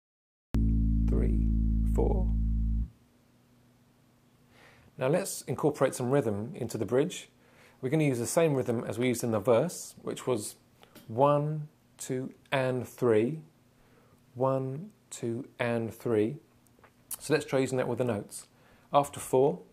three, four. Now let's incorporate some rhythm into the bridge. We're going to use the same rhythm as we used in the verse, which was one, two, and three. One, two, and three. So let's try using that with the notes. After four,